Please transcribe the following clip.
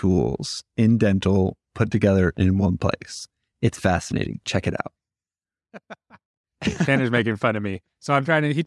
tools in dental put together in one place. It's fascinating. Check it out. Tanner's making fun of me. So I'm trying to, he